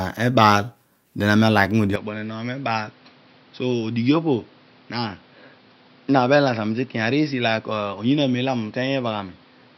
metinal den moi dishi okpo olo nu nogho mebaal, so odigh opo bhe na abdel na zami tikonya arisi hike oysin akmen alo game litery ibaghami.